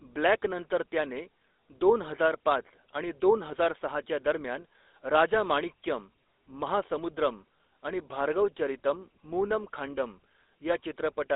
black' नंतर त्याने दोन हजार पाच आणि दोन हजार सहाच्या दरम्यान 'राजामाणिक्यम', 'महासमुद्रम' आणि 'भार्गवचरितम् मूनम खांडम' या चित्रपटांमध्ये